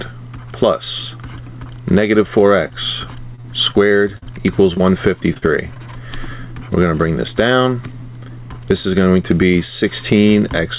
plus negative 4x squared equals 153. We're going to bring this down. This is going to be 16x